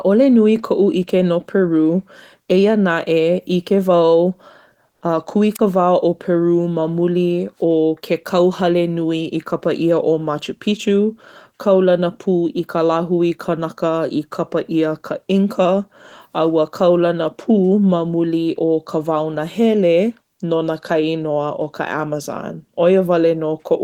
ʻAʻole nui koʻu ʻike no Peru. Eia naʻe, ʻike wau a kūikawā ʻo Peru ma muli ke kauhale nui i kapa ʻia ʻo Machu Picchu. Kaulana pū i ka lāhui kanaka i kapa ʻia ka Inca. A ua kaulana pū ma muli o ka wao nahele nona ka inoa ʻo ka Amazon. ʻO ia wale nō koʻu